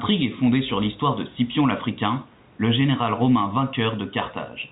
L'intrigue est fondée sur l'histoire de Scipion l'Africain, le général romain vainqueur de Carthage.